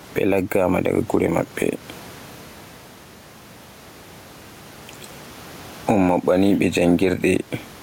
ɓe laggama daga gure maɓɓe, un maɓɓani ɓe janngirɗe